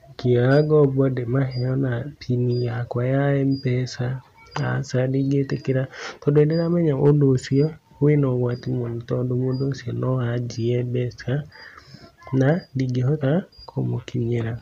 ngĩoya ngombo ndĩmahe ona pin yakwa Mpesa, acha ndingĩtĩkĩra tondũ nĩ ndĩramenya ũndũ ũcio wĩna ũgwati mũno tondũ mũndũ ũcio no anjie mbeca na ndingĩhota kũmũkinyĩra.